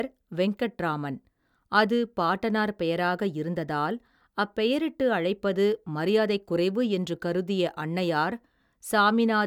வெங்கட்ராமன் அது பாட்டனார் பெயராக இருந்ததால் அப்பெயரிட்டு அழைப்பது மரியாதைக் குறைவு என்று கருதிய அன்னையார் சாமிநாதன்